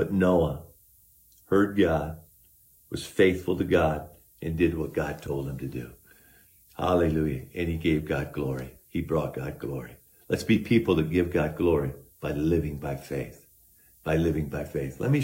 But Noah heard God was faithful to God and did what God told him to do. Hallelujah. And he gave God glory. He brought God glory. Let's be people that give God glory by living by faith. By living by faith. Let me